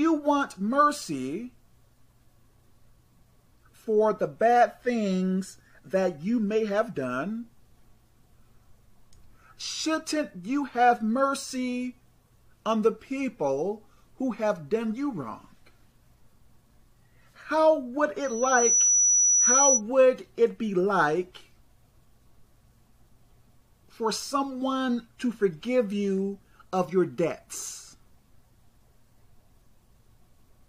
want mercy, for the bad things that you may have done? Shouldn't you have mercy on the people who have done you wrong? How would it like, how would it be like for someone to forgive you of your debts?